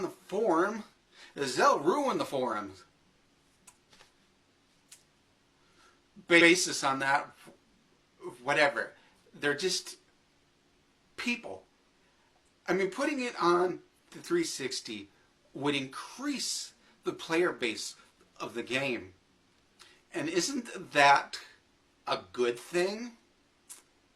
the forum. They'll ruin the forums. Basis on that, whatever. They're just people. I mean, putting it on the 360 would increase the player base of the game. And isn't that a good thing?